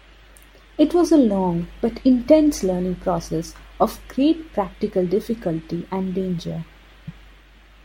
It was a long but intense learning process of great practical difficulty and danger.